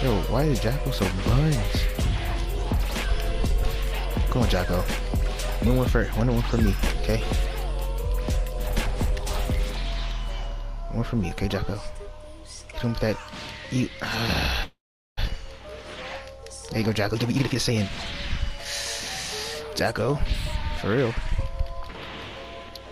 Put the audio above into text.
Yo, why is Jaco so buns? Come on, Jaco. One one for one one for me, okay? One for me, okay, Jaco? Come with that. You. Uh, there you go, Jaco. You can, you can defeat a Saiyan. Jaco, for real.